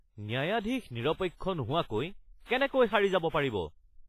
ন্যায়াধীশ নিৰপেক্ষ নোহোৱাকৈ কেনেকৈ সাৰি যাব পাৰিব?